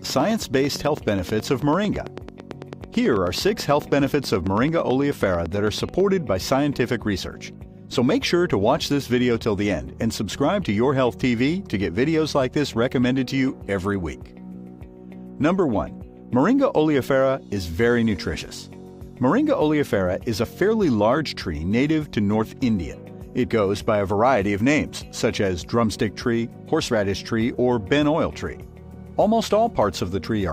science-based health benefits of Moringa. Here are six health benefits of Moringa oleifera that are supported by scientific research. So make sure to watch this video till the end and subscribe to Your Health TV to get videos like this recommended to you every week. Number 1. Moringa oleifera is very nutritious. Moringa oleifera is a fairly large tree native to North India. It goes by a variety of names, such as drumstick tree, horseradish tree, or ben oil tree. Almost all parts of the tree are